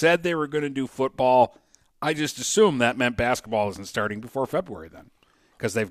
they were going to do football, I just assumed that meant basketball isn't starting before February then, because they've